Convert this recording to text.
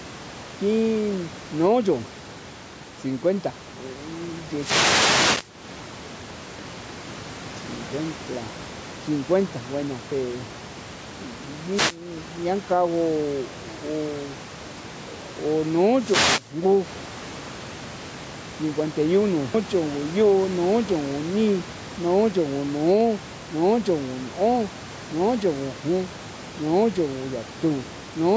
Thi nucho cincuenta deste cincuentra cincuenta bueno e ni yankau o unucho gujngu, cincuenta y uno, nucho guyu, nucho guni, nucho gunu, nucho gun'on, nucho gujon, nucho guyatu,